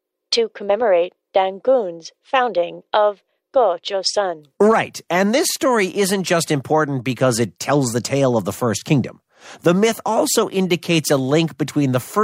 to commemorate Dangun's founding of Gojoseon. Right, and this story isn't just important because it tells the tale of the First Kingdom. The myth also indicates a link between the first